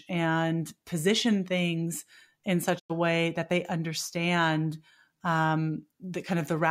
and position things in such way that they understand um, the kind of the